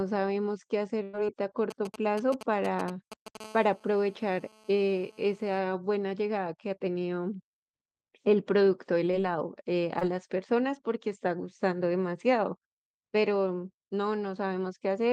sabemos qué hacer ahorita a corto plazo para, para aprovechar eh, esa buena llegada que ha tenido el producto, el helado, eh, a las personas porque está gustando demasiado pero no, no sabemos qué hacer